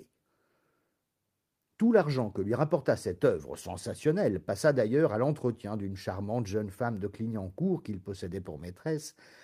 Tout l'argent que lui rapporta cette œuvre sensationnelle passa d'ailleurs à l'entretien d'une charmante jeune femme de Clignancourt qu'il possédait pour maîtresse,